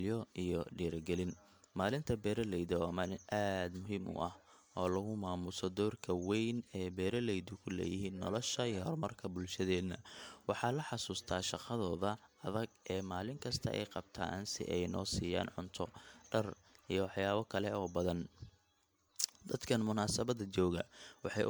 iyo dhiirrigelin. Maalinta Beeraleyda waa maalin aad u muhiim ah oo lagu maamuuso doorka weyn ee beeraleydu ku leeyihiin nolosha iyo horumarka bulshadeena. Waxaa la xasuustaa shaqadooda adag ee maalin kasta ay qabtaan si ay noo siiyaan cunto, dhar, iyo waxyaabo kale oo badan. Dadkan munaasabadda jooga waxay